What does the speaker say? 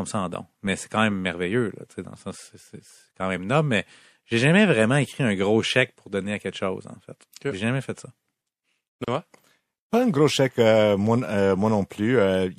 ça en dons. Mais c'est quand même merveilleux, là, dans le c'est quand même noble, mais j'ai jamais vraiment écrit un gros chèque pour donner à quelque chose, en fait. Je J'ai jamais fait ça. Pas un gros chèque, euh, euh, moi, non plus. Euh,